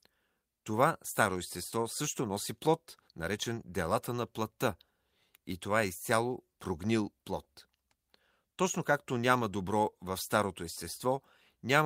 Това старо естество също носи плод, наречен делата на плътта. И това е изцяло прогнил плод – точно както няма добро в старото естество, няма